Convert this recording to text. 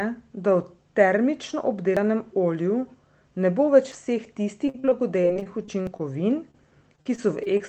da v termično obdelanem olju ne bo več vseh tistih blagodejnih učinkovin, ki so v